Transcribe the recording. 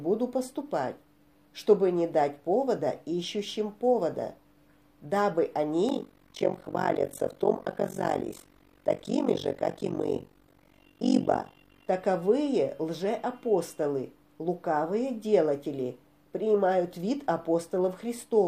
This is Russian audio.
буду поступать, чтобы не дать повода ищущим повода, дабы они, чем хвалятся, в том оказались, такими же, как и мы. Ибо таковые лжеапостолы, лукавые делатели, принимают вид апостолов Христовых.